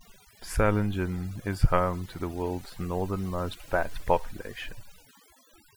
Salangen is home to the world's northernmost bat population.